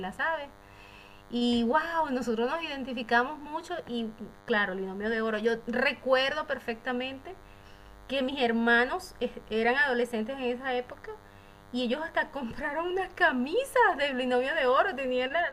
¿sabes? Y wow, nosotros nos identificamos mucho y claro, el binomio de oro. Yo recuerdo perfectamente que mis hermanos es- eran adolescentes en esa época y ellos hasta compraron unas camisas del binomio de oro, tenían la...